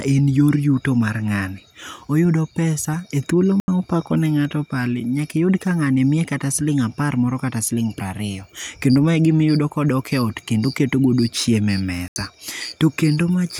en yor yuto mar ng'ani. Oyudo pesa ethuolo opako ne ng'ato pala, nyaka iyud ka ng'ani miye kata siling' apar moro kata siling' piero ariyo. Kendo ma igima iyudo ka odok e ot kendo oketo godo chiemo e mesa. To kendo